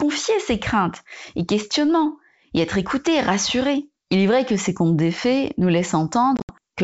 confier ses craintes et questionnements, y être écouté, rassuré. Il est vrai que ces contes des nous laissent entendre que